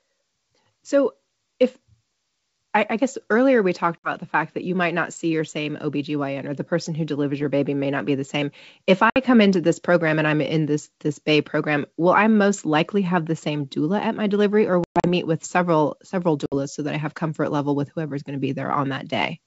So if I, I, guess earlier we talked about the fact that you might not see your same OBGYN or the person who delivers your baby may not be the same. If I come into this program and I'm in this this bay program, will I most likely have the same doula at my delivery or will I meet with several several doulas so that I have comfort level with whoever's going to be there on that day?